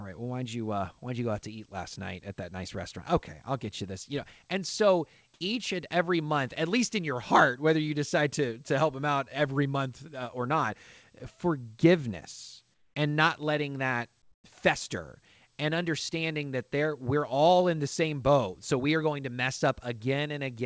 right well why'd you uh why'd you go out to eat last night at that nice restaurant okay i'll get you this you know and so each and every month at least in your heart whether you decide to to help them out every month uh, or not forgiveness and not letting that fester and understanding that there we're all in the same boat. So we are going to mess up again and again